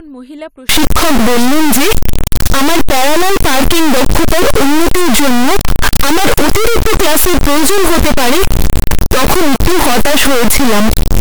মহিলা প্রশিক্ষক বললেন যে আমার প্যারালাল পার্কিং দক্ষতার উন্নতির জন্য আমার অতিরিক্ত ক্লাসের প্রয়োজন হতে পারে, তখন একটু হতাশ হয়েছিলাম।